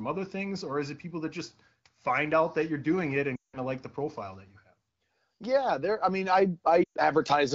other things, or is it people that just find out that you're doing it and of like the profile that you have? Yeah, there. I mean, I I advertise